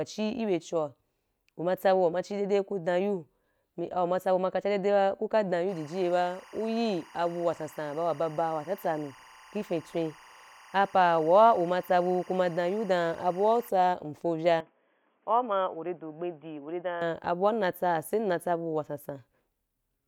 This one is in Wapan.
chi, ibe chu’o. Uma tsabu ma chi dede ko dɛn yoi, uma tsabu maka chi ya dede ba ku dɛn yu jiji ye ba uyi bu wasansan ba bu wa ba ba watsatsa nu ifintwen. Apa wa umatsa bu, ku ma dɛn yu dɛn abu wa tsa ifovya. Au’ma uri du gbe’di urì dan abuwa na tsa asai nna tsabu wɛsanssn.